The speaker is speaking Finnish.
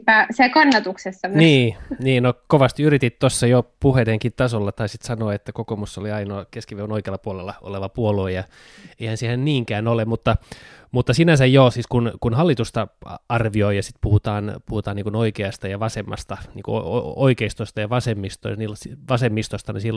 se kannatuksessa myös. Niin, niin no kovasti yritit tuossa jo puheidenkin tasolla, tai sitten sanoa, että kokoomus oli ainoa keskiviivon oikealla puolella oleva puolue, ja eihän siihen niinkään ole, mutta, mutta sinänsä joo, siis kun, kun hallitusta arvioi, ja sitten puhutaan, puhutaan niin oikeasta ja vasemmasta, niin oikeistosta ja vasemmistosta, niin vasemmistosta, niin